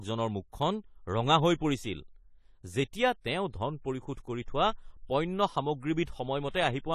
গ্ৰাহকজনৰ মুখখন ৰঙা হৈ পৰিছিল যেতিয়া তেওঁ ধন পৰিশোধ কৰি থোৱা পণ্য সামগ্ৰীবিধ সময়মতে আহি